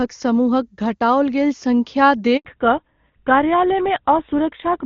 समूहक घटाओल गेल संख्या देखि क कार्यालयमे असुरक्षाक